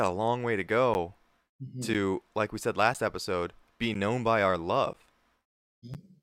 a long way to go mm-hmm. to, like we said last episode, be known by our love. Mm-hmm.